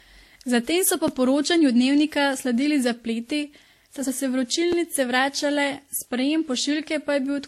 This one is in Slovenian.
Zatem so po poročanju Dnevnika sledili zapleti, saj so se vročilnice vračale, sprejem pošiljke pa je bil